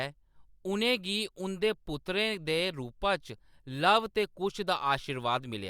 उʼनें गी उंʼदे पुत्तरें दे रूपा च लव ते कुश दा आशीर्वाद